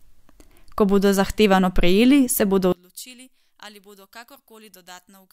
Ko bodo zahtevano prejeli, se bodo odločili, ali bodo kakor koli dodatno